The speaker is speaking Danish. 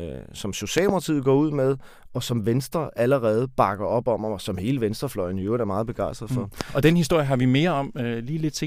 øh, som Socialdemokratiet går ud med, og som Venstre allerede bakker op om, og som hele Venstrefløjen i øvrigt er meget begejstret for. Mm. Og den historie har vi mere om øh, lige lidt